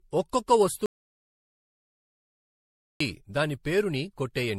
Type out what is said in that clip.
ఒక్కఒక్క వస్తువుని నుండి దాని పేరుని కొట్టేయండి.